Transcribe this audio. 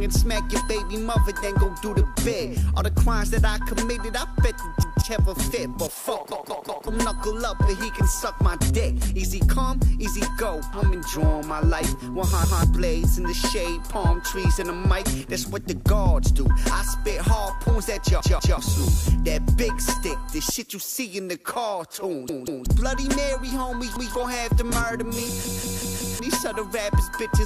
smack your baby mother, then go do the bed. All the crimes that I committed, I bet the judge have a fit, but fuck him. Tell him knuckle up, but he can suck my dick. Easy come, easy go. I'm enjoying my life. 100 blades in the shade shade, palm trees, and a mic. That's what the guards do. I spit harpoons at your arsenal. That big stick, the shit you see in the cartoons. Like Bloody Mary, homie, you gon' have to murder me. Flexing on these other rappers, bitches,